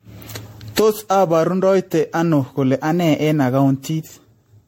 tos aboruundoite ano kole anne en akauntiit?